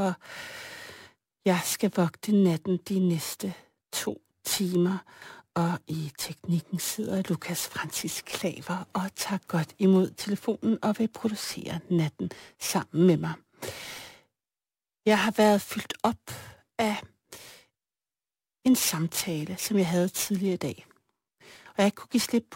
og jeg skal vogte natten de næste to timer. Og i teknikken sidder Lukas Francis Klaver og tager godt imod telefonen og vil producere natten sammen med mig. Jeg har været fyldt op af en samtale, som jeg havde tidligere i dag. Og jeg kunne give slip